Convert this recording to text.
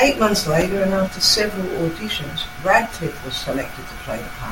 Eight months later, and after several auditions, Radcliffe was selected to play the part.